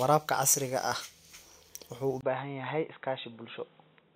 Waraabka casriga ahi wuxuu u baahan yahay iskaashi bulsho.